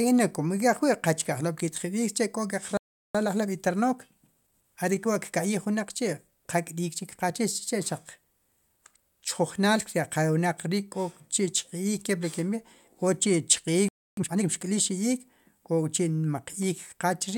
ya ajwi' qach ke ajk'lob' ke'tjiw iik, k'oke keq raal ajk'lob' itarnook, qak're iik chi'kqaajik, chjujunaal kirya'qaaj ri wnaq riik, i k'ok'chi' chqi'j iik kepli kimb'iij. k'ochi' chqi'jiik kepli kimb'iij, mxb'anik mxk'lix ri iik, k'ok'chi'nmaq iik kqaaj